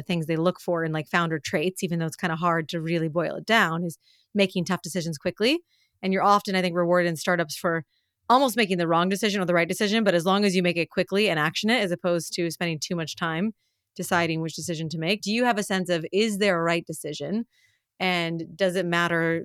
things they look for in like founder traits, even though it's kind of hard to really boil it down, is making tough decisions quickly. And you're often, I think, rewarded in startups for almost making the wrong decision or the right decision. But as long as you make it quickly and action it, as opposed to spending too much time deciding which decision to make, do you have a sense of is there a right decision? And does it matter